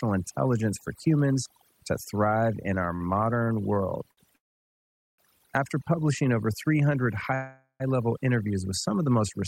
intelligence for humans to thrive in our modern world. After publishing over 300 high level interviews with some of the most